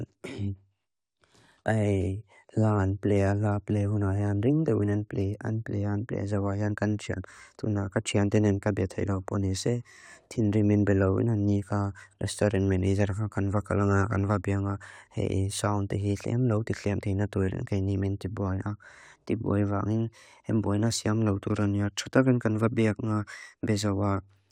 laa anplea, laa plea hūna ayan ringdewi anplea, anplea, anplea zawa ayan kanchian. Tūna kachian tēnen kabe tēlo ponise tīn rimin belau inanika rastoremen i zaraka kanvakalanga, kanvapianga, hei sānti hītliam lau tītliam tīn natūrin kainīmen tibu ayan. Tibu ayan va'angin emboina siam lau tūran ia txutagan kanvapiakanga be zawa